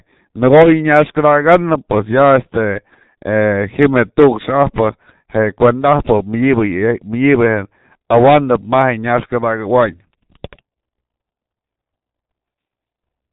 nëkoyë nyaxkadakanë pues ya este ji'im je tuk xa'ajpë je kuenda ajpë mëdyebë je awanëp ma je nyaxkadakëwayn.